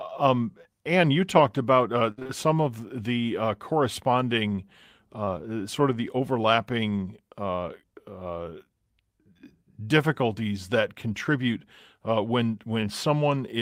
um, Anne, you talked about uh, some of the uh, corresponding, sort of the overlapping difficulties that contribute when when someone